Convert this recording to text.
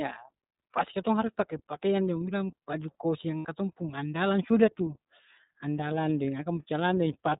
ya pasti katong harus pake pakean dong bilang baju kos yang katong pung andalan sudah tu. Andalan deng akang pung calana deng spatu